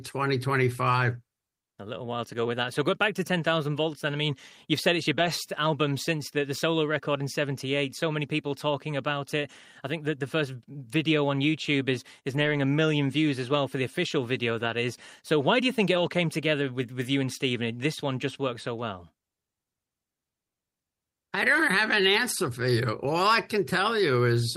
2025 a little while to go with that. So go back to 10,000 volts then. I mean, you've said it's your best album since the, the solo record in 78. So many people talking about it. I think that the first video on YouTube is is nearing a million views as well for the official video that is. So why do you think it all came together with with you and Steve and this one just worked so well? I don't have an answer for you. All I can tell you is